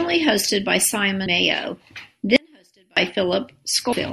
hosted by Simon Mayo then by Phillip Schofield.